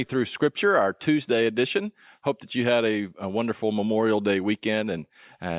through Scripture, our Tuesday edition. Hope that you had a, a wonderful Memorial Day weekend and, uh,